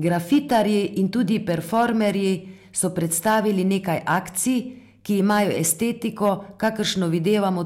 Grafitarji in tudi performerji so predstavili nekaj akcij, ki imajo estetiko, kakršno videvamo